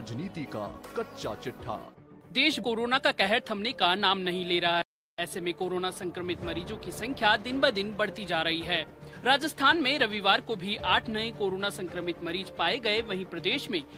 राजनीति का कच्चा चिट्ठा देश कोरोना का कहर थमने का नाम नहीं ले रहा ऐसे में कोरोना संक्रमित मरीजों की संख्या दिन ब दिन बढ़ती जा रही है राजस्थान में रविवार को भी आठ नए कोरोना संक्रमित मरीज पाए गए वहीं प्रदेश में